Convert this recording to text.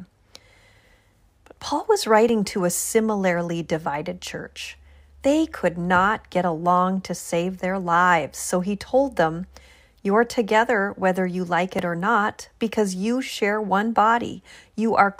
Paul was writing to a similarly divided church. They could not get along to save their lives, so he told them, You're together whether you like it or not, because you share one body. You are